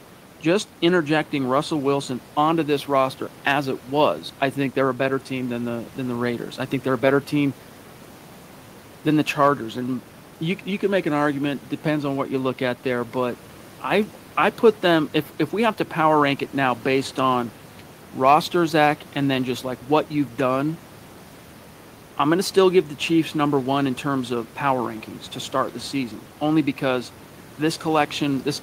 just interjecting Russell Wilson onto this roster as it was, I think they're a better team than the than the Raiders. I think they're a better team than the Chargers. And you you can make an argument, depends on what you look at there, but I I put them if if we have to power rank it now based on roster Zach and then just like what you've done, I'm gonna still give the Chiefs number one in terms of power rankings to start the season, only because this collection, this